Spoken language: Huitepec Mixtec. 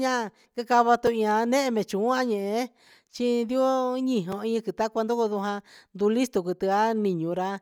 a tocaba ndehe cho guaan ee chi ndioo i itacua ndo ndovo ju jaan ndu listu quitian nigura